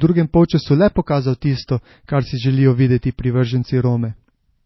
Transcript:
drugem polčasu le pokazal tisto, kar si želijo videti privrženci Rome.